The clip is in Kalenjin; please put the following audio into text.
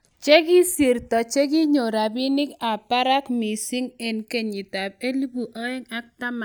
Chekisirto chekinyor rabinik ab parak missing 2016